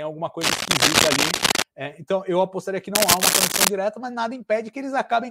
alguma coisa esquisita ali é, então, eu apostaria que não há uma conexão direta, mas nada impede que eles acabem